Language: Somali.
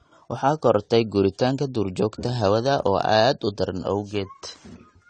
Waxaa korortay guuritaanka duurjoogta hawada oo aad u daran awgeed.